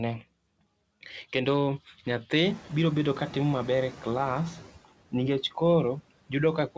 Kendo nyathi biro bedo ka timo maber e kilas nikech koro yudo ka